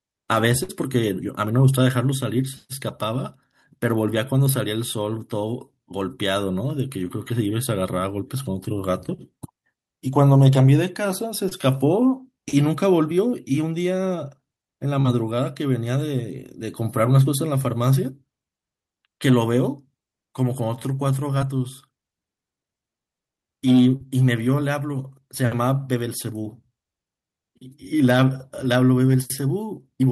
a veces porque yo- a mí no me gustaba dejarlo salir, se escapaba, pero volvía cuando salía el sol todo golpeado, ¿no? De que yo creo que se iba y se agarraba a golpes con otro gato. Y cuando me cambié de casa, se escapó y nunca volvió. Y un día en la madrugada que venía de, de comprar unas cosas en la farmacia, que lo veo como con otros cuatro gatos. Y, y me vio, le hablo, se llamaba Bebelcebú. Y, y le, hab- le hablo Bebelcebú y